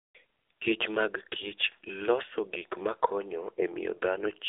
Kich mag Kich loso gik makonyo e miyo dhano